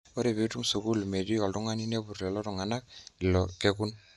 Ore petum sukul metii oltungani nepur lelo tunganak leilo kekun.